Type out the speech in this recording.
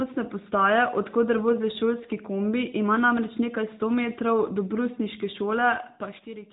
postaje, od koder vozi šolski kombi, ima namreč nekaj sto metrov, do brusniške šole pa štiri